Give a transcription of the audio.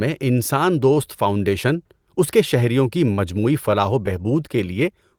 میں انسان دوست فاؤنڈیشن اس کے شہریوں کی مجموعی فلاح و بہبود کے لیے